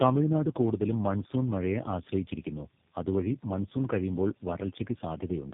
തമിഴ്നാട് കൂടുതലും മൺസൂൺ മഴയെ ആശ്രയിച്ചിരിക്കുന്നു, അതുവഴി മൺസൂൺ കഴിയുമ്പോൾ വരൾച്ചയ്ക്ക് സാധ്യതയുണ്ട്.